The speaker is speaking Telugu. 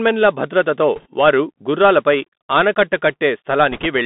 గన్మెన్ల భద్రతతో వారు గుర్రాలపై ఆనకట్ట కట్టే స్థలానికి